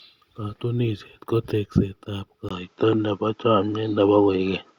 Katunisyet ko tekseetab kaita nebo chomnyet nebo koikeny.